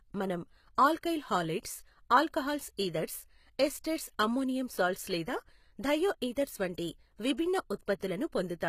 మనం alkyl halides alcohols ethers esters ammonium salts లేదా thioethers వంటి విభిన్న ఉత్పత్తులను పొందుతాము.